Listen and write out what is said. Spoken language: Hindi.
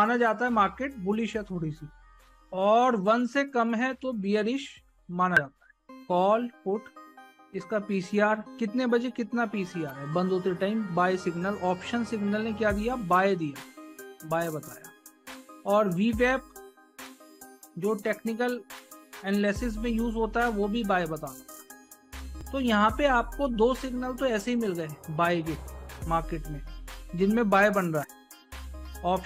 माना जाता है मार्केट बुलिश है थोड़ी सी और वन से कम है तो बियरिश माना जाता है कॉल पुट इसका पीसीआर कितने बजे कितना पीसीआर है बंद होते time buy signal option signal ने क्या दिया बाय दिया बाय बताया और वी वेप जो टेक्निकल एनालिसिस में यूज होता है वो भी बाय बताना तो यहाँ पे आपको दो सिग्नल तो ऐसे ही मिल गए बाय के मार्केट में जिनमें बाय बन रहा है ऑप्शन